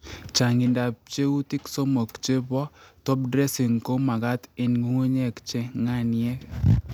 changindab pcheutik somok che po top dressing ko magat en ng'ung'unyek che ng'aniek